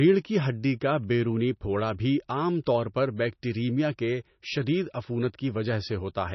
ریڑھ کی ہڈی کا بیرونی پھوڑا بھی عام طور پر بیکٹیریمیا کے شدید عفونت کی وجہ سے ہوتا